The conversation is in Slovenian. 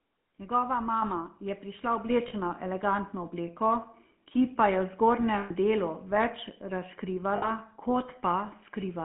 Njegova mama je prišla oblečena v elegantno obleko, ki pa je v zgornjem delu več razkrivala kot pa skrivala.